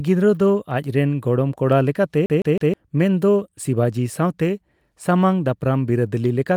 ᱜᱤᱫᱽᱨᱟᱹ ᱫᱚ ᱟᱪ ᱨᱮᱱ ᱜᱚᱲᱚᱢ ᱠᱚᱲᱟ ᱞᱮᱠᱟᱛᱮ, ᱢᱮᱱᱫᱚ ᱥᱤᱵᱟᱡᱤ ᱥᱟᱸᱣᱛᱮ ᱥᱟᱢᱟᱝ ᱫᱟᱯᱨᱟᱝ ᱵᱤᱨᱟᱹᱫᱟᱹᱞᱤ ᱞᱮᱠᱟᱛᱮ